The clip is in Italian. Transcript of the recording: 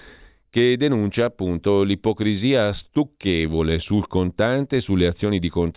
che denuncia appunto l'ipocrisia stucchevole sul contante e sulle azioni di